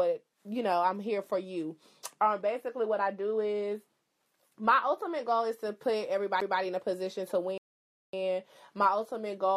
what, you know, I'm here for you. Um, basically, what I do is my ultimate goal is to put everybody in a position to win. My ultimate goal